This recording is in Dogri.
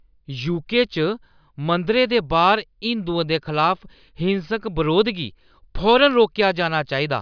यूके च मंदरें दे बाह्‌र हिंदुएं दे खलाफ हिंसक बरोध गी फौरन रोकेआ जाना चाहिदा